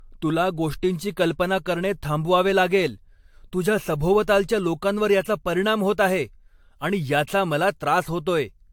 तुला गोष्टींची कल्पना करणे थांबवावे लागेल. तुझ्या सभोवतालच्या लोकांवर याचा परिणाम होत आहे आणि याचा मला त्रास होतोय.